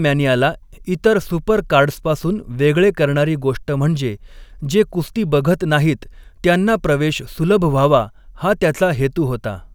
रेसलमॅनियाला इतर सुपरकार्ड्सपासून वेगळे करणारी गोष्ट म्हणजे, जे कुस्ती बघत नाहीत त्यांना प्रवेश सुलभ व्हावा हा त्याचा हेतू होता.